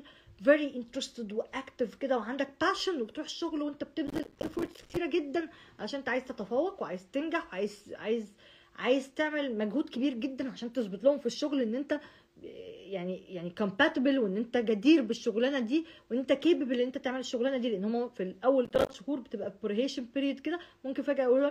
very interested واكتف كده وعندك passion وبتروح الشغل وانت بتبذل efforts كتيره جدا عشان انت عايز تتفوق وعايز تنجح وعايز عايز عايز تعمل مجهود كبير جدا عشان تثبت لهم في الشغل ان انت يعني يعني كومباتبل وان انت جدير بالشغلانه دي وان انت كيببل ان انت تعمل الشغلانه دي لان هم في الاول ثلاث شهور بتبقى بريهيشن بيريد كده ممكن فجاه يقول لك